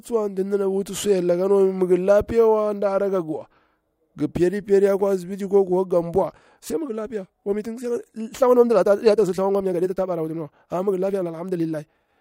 tsuwa anti dana wuti suyar laka mi, mi wa mi ngi lapiya wa da hora ka giwa, gi peri periyar ajwa asibi kjo kuwa naga bwa sani mi gi lafiya miwa tin thlawar ni ma madilaka taɗe si thlawari wa kamnya godiya tabara wutini wa, mi ngi lafiya ni alhamdulillah,